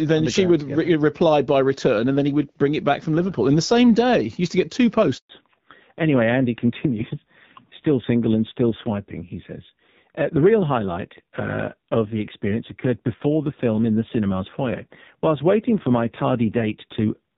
then she would re- reply by return, and then he would bring it back from Liverpool in the same day. He used to get two posts. Anyway, Andy continues. Still single and still swiping, he says. Uh, the real highlight uh, of the experience occurred before the film in the cinema's foyer. Whilst waiting for my tardy date to